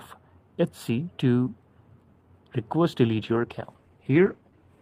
Etsy to request delete your account. Here